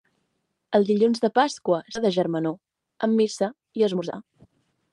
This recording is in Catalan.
El Dilluns de Pasqua de germanor, amb missa i esmorzar.